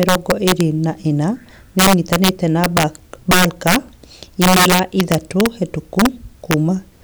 mĩrongo ĩĩrĩ na ĩnana nĩanyitanire na Barca imera ithatu hetũku, kuuma